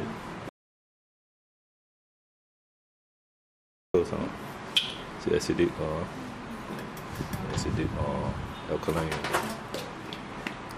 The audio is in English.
crystals, huh? See acidic or acidic or alkaline?